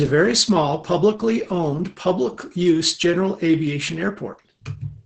a very small, publicly owned public-use general aviation airport.